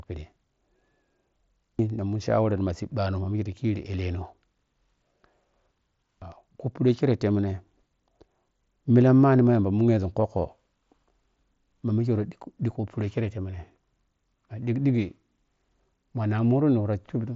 phiɗi na mun shawara tima shi ɓɓa no ma mike ta thiri eleno kupure ketamine millammana ma yamba munghe zun khukkho ma mike wo ɗhig ɗhigko pure kere temine a ɗhig ɗhighi ma ma mhuru na worn hup